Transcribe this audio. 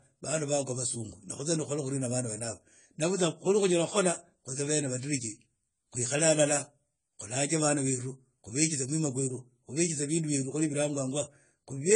vakwa vasungu, na khutse nikhole ndina vana venava. Navuzwa khuli khunyala khola khutse vene vatirichi khwikhale halala, khulange vana veru, khuvekitsa mwima kweru, khuvekitse vindu vyeru khili vilangwangwa,